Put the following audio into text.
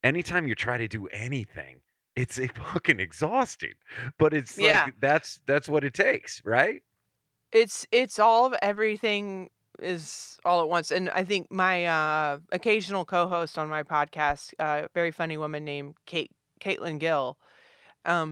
anytime you try to do anything, it's a fucking exhausting. But it's yeah. like that's that's what it takes, right? It's it's all of everything is all at once. And I think my uh, occasional co-host on my podcast, a uh, very funny woman named Kate Caitlin Gill, um,